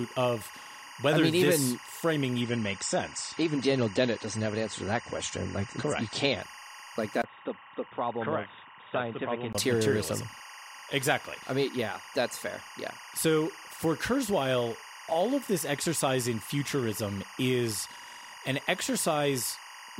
of whether I mean, this even, framing even makes sense. Even Daniel Dennett doesn't have an answer to that question. Like, correct? You can't. Like that's the the problem Correct. of scientific problem Of Exactly. I mean, yeah, that's fair. Yeah. So for Kurzweil, all of this exercise in futurism is an exercise